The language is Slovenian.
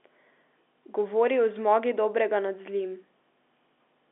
Govori o zmagi dobrega nad zlim.